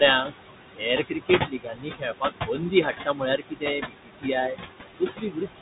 हेर क्रिकेट लिगांनी खेळपाक बंदी हाडटा म्हळ्यार कितें बी.सी.सी.आय.? कसली वृत्ती